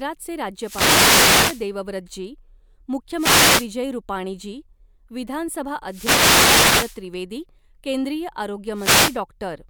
गुजरातचे राज्यपाल आचार्य देवव्रत जी, मुख्यमंत्री विजय रुपाणीजी, विधानसभा अध्यक्ष राजेंद्र त्रिवेदी, केंद्रीय आरोग्यमंत्री डॉक्टर.